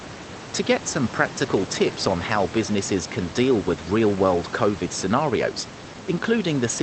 To get some practical tips on how businesses can deal with real world COVID scenarios, including the